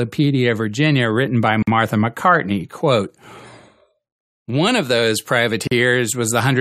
Virginia written by Martha McCartney. Quote, one of those privateers was the